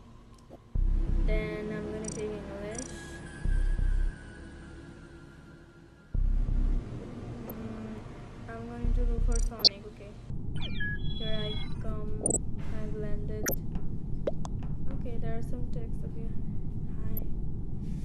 then I'm going to take English mm, I'm going to go for Sonic okay here I come I've landed okay there are some text okay hi